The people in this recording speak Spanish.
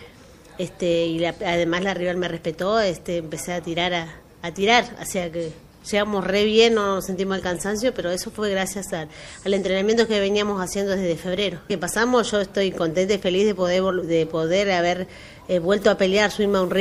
este, y además la rival me respetó, este, empecé a tirar, a, tirar, hacia que llegamos re bien, no sentimos el cansancio, pero eso fue gracias al, al, entrenamiento que veníamos haciendo desde febrero. Que pasamos, yo estoy contenta y feliz de poder, de poder haber eh, vuelto a pelear, subirme a un